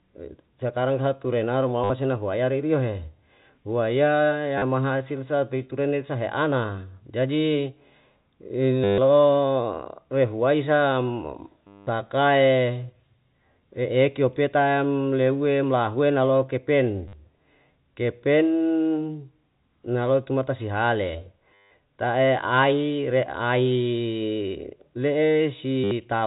sakarang haturenaru mo lama seina huwaya re riyo he, huwaya yama hasil sa pei turene sahe ana, jaji inalo'o rehuwai sa um sakae, e ekeiyo petayam leuwe lahuwe nolo'o kepen, kepen nalo'o matasi hale, ta'e ai re ai le'e si